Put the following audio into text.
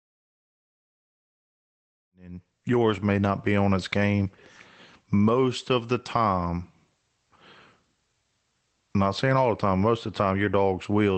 mean, when you got one dog operating and then yours may not be on its game, most of the time, I'm not saying all the time, most of the time, your dog's wheels